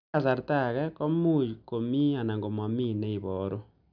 Eng' kasarta ag'e ko much ko mii anan komamii ne ibaru